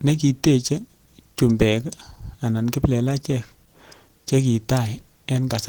Nekiteche chumbek anan kiplelachek chekitai en